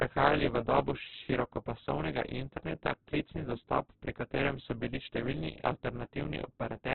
prehajali v dobo širokopasovnega interneta, klicni dostop, pri katerem so bili številni alternativni operaterji